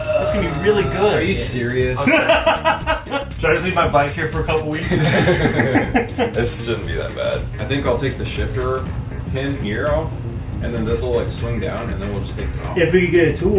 that's gonna be really good. Are you serious? Should I just leave my bike here for a couple weeks? this shouldn't be that bad. I think I'll take the shifter pin here off, and then this will like swing down, and then we'll just take it off. If we could get a tool.